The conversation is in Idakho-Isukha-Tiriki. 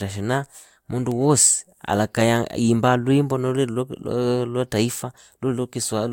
shina yiimba lwimbo ni luli lwa kitaifa, luli lwa